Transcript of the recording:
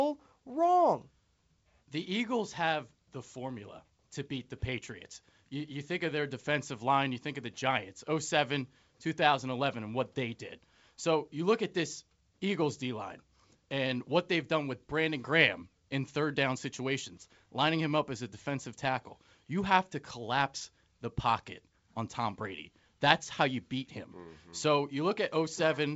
wrong. The Eagles have the formula to beat the Patriots you, you think of their defensive line, you think of the Giants, 07, 2011, and what they did. So you look at this Eagles D line and what they've done with Brandon Graham in third down situations, lining him up as a defensive tackle. You have to collapse the pocket on Tom Brady. That's how you beat him. Mm-hmm. So you look at 07